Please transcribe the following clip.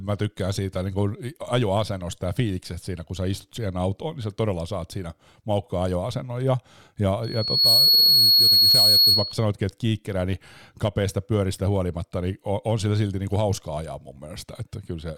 mä tykkään siitä niin kuin ajoasennosta ja fiilikset siinä, kun sä istut siihen autoon, niin sä todella saat siinä maukkaa ajoasennon. Ja, ja, ja tota, jotenkin se ajatus, vaikka sanoitkin, että kiikkerä, niin kapeista pyöristä huolimatta, niin on, on sillä silti niin kuin hauskaa ajaa mun mielestä. Että kyllä se,